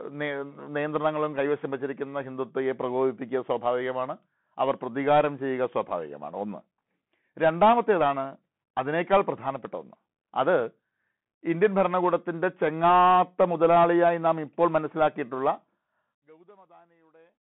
നിയന്ത്രണങ്ങളും കൈവശം വച്ചിരിക്കുന്ന ഹിന്ദുത്വയെ പ്രകോപിപ്പിക്കുക സ്വാഭാവികമാണ് അവർ പ്രതികാരം ചെയ്യുക സ്വാഭാവികമാണ് ഒന്ന് രണ്ടാമത്തേതാണ് അതിനേക്കാൾ പ്രധാനപ്പെട്ട ഒന്ന് അത് ഇന്ത്യൻ ഭരണകൂടത്തിൻ്റെ ചെങ്ങാത്ത മുതലാളിയായി നാം ഇപ്പോൾ മനസ്സിലാക്കിയിട്ടുള്ള ഗൗതം